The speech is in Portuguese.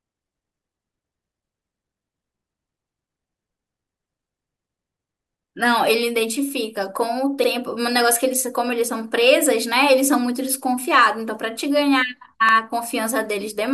Não, ele identifica com o tempo. Um negócio que eles, como eles são presas, né? Eles são muito desconfiados. Então, para te ganhar a confiança deles,